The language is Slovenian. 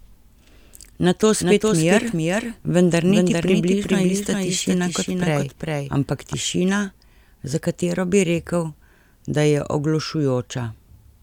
Nato spet mir, vendar niti približno ista tišina kot prej, ampak tišina, za katero bi rekel, da je oglušujoča.